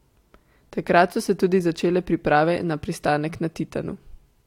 Takrat so se tudi začele priprave na pristanek na Titanu.